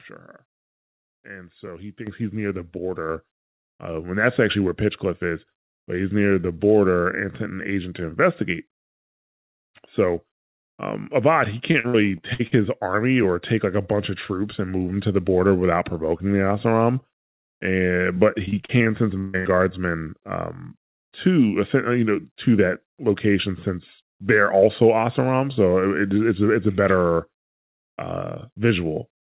her, and so he thinks he's near the border. Uh, when that's actually where Pitchcliff is, but he's near the border and sent an agent to investigate. So um, Avad, he can't really take his army or take like a bunch of troops and move them to the border without provoking the Oseram. And, but he can send some vanguardsmen um, to you know to that location since they're also Oseram. So it, it's a, it's a better uh, visual,